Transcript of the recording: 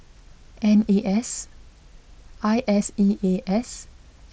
N E S I S E A S